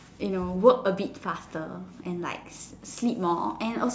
you know work a bit faster and like sleep more and also